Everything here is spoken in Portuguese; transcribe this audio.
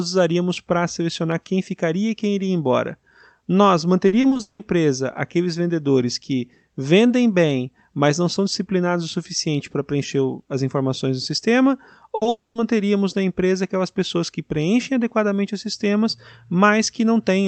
usaríamos para selecionar quem ficaria e quem iria embora? Nós manteríamos na empresa aqueles vendedores que vendem bem, mas não são disciplinados o suficiente para preencher as informações do sistema, ou manteríamos na empresa aquelas pessoas que preenchem adequadamente os sistemas, mas que não têm